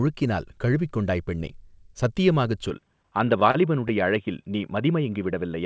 முழுக்கினால் கழுவிக் கொண்டாய் பெண்ணே சத்தியமாகச் சொல் அந்த வாலிபனுடைய அழகில் நீ மதிமயங்கி விடவில்லையா.